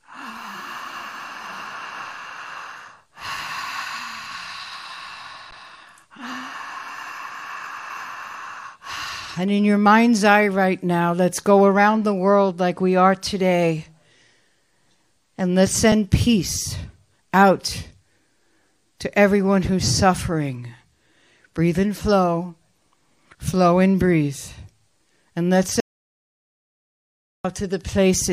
And in your mind's eye right now, let's go around the world like we are today. And let's send peace out to everyone who's suffering. Breathe and flow flow and breathe. And let's out to the places